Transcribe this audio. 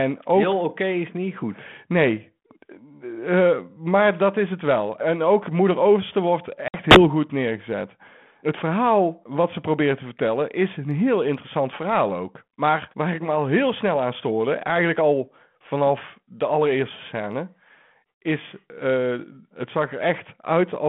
En ook, heel oké is niet goed. Nee. Eh, maar dat is het wel. En ook Moeder Overste wordt echt heel goed neergezet. Het verhaal wat ze proberen te vertellen is een heel interessant verhaal ook. Maar waar ik me al heel snel aan stoorde, eigenlijk al vanaf de allereerste scène, is eh, het zag er echt uit als